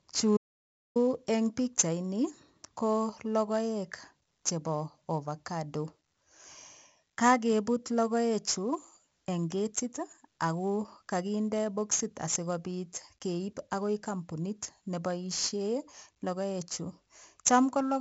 Chu eng pikchait nii ko logoek chebo ovacado kakebut logoe chu eng ketit Ako kakinde bokisit asikobit keib ago kampunit Neboishen logoek chuu Cham ko